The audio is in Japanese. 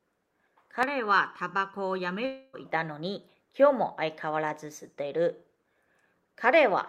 彼はタバコをやめ言ったのに、今日も相変わらず吸っている。彼は